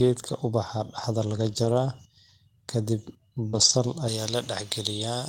gedka ubaxa dax da laga jarah, kadib basal aya la dax galiyaah,